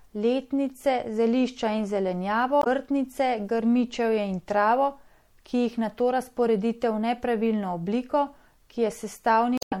letnice, zelišča in zelenjavo, vrtnice, grmičevje in travo, ki jih nato razporedite v nepravilno obliko, ki je sestavni